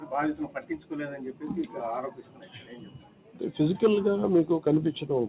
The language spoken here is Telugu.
బాధితులు పట్టించుకోలేదని చెప్పేసి ఆరోపిస్తున్నాయి ఫిజికల్గా మీకు కనిపించడం